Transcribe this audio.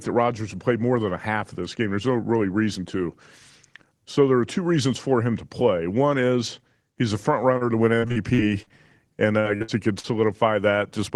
that Rodgers would play more than a half of this game. There's no really reason to. So there are two reasons for him to play. One is he's a front runner to win MVP, and uh, I guess he could solidify that just